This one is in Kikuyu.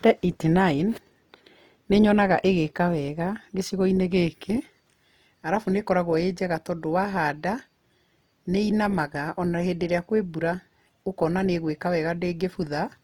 eighty nine, nĩnyonaga ĩgĩka wega gĩcigo-inĩ gĩkĩ, arabu nĩkoragwo ĩ njega tondũ wahanda, nĩĩnamaga, o na hĩndĩ ĩrĩa kwĩ mbura ũkona nĩ ĩgwĩka wega ndĩngĩbutha